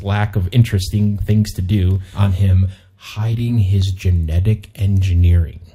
lack of interesting things to do on him hiding his genetic engineering.